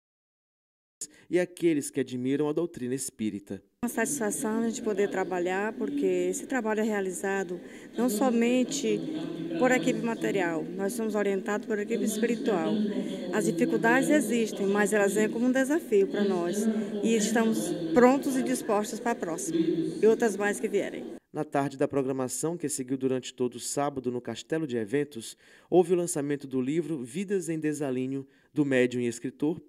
e aqueles que admiram a doutrina espírita. Uma satisfação a gente poder trabalhar, porque esse trabalho é realizado não somente por equipe material, nós somos orientados por equipe espiritual. As dificuldades existem, mas elas vêm como um desafio para nós e estamos prontos e dispostos para a próxima e outras mais que vierem. Na tarde da programação, que seguiu durante todo o sábado no Castelo de Eventos, houve o lançamento do livro Vidas em Desalinho, do médium e escritor